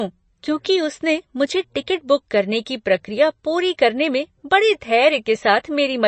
हूं क्योंकि उसने मुझे टिकट बुक करने की प्रक्रिया पूरी करने में बड़े धैर्य के साथ मेरी